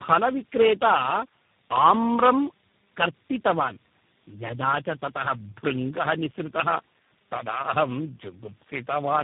फलविक्रेता आम्रं कर्तितवान्, यदा च ततः भृङ्गः निःसृतः तदा अहं जुगुप्सितवान्।